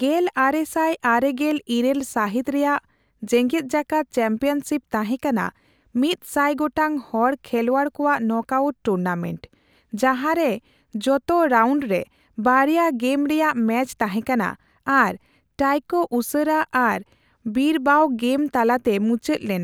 ᱜᱮᱞ ᱟᱨᱮᱥᱟᱭ ᱟᱨᱮ ᱜᱮᱞ ᱤᱨᱟᱹᱞ ᱥᱟᱹᱦᱤᱛ ᱨᱮᱭᱟᱜ ᱡᱮᱜᱮᱫ ᱡᱟᱠᱟᱫ ᱪᱮᱢᱯᱤᱭᱚᱱᱥᱤᱯ ᱛᱟᱦᱮᱸᱠᱟᱱᱟ ᱢᱤᱛ ᱥᱟᱭ ᱜᱚᱴᱟᱝ ᱦᱚᱲ ᱠᱷᱮᱞᱣᱟᱲ ᱠᱚᱣᱟᱜ ᱱᱚᱠᱟᱣᱴ ᱴᱩᱨᱱᱟᱢᱮᱱᱴ, ᱡᱟᱦᱟᱸᱨᱮ ᱡᱚᱛᱚ ᱨᱟᱣᱱᱰ ᱨᱮ ᱵᱟᱨᱭᱟ ᱜᱮᱢ ᱨᱮᱭᱟᱜ ᱢᱮᱪ ᱛᱟᱦᱮᱸᱠᱟᱱᱟ ᱟᱨ ᱴᱟᱭᱠᱚ ᱩᱥᱟᱹᱨᱟ ᱟᱨ ᱵᱤᱨᱵᱟᱶ ᱜᱮᱢ ᱛᱟᱞᱟᱛᱮ ᱢᱩᱪᱟᱹᱫ ᱞᱮᱱᱟ